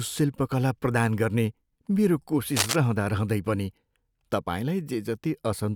शिल्पकला प्रदान गर्ने मेरो कोसिस रहँदारहँदै पनि तपाईँलाई जेजति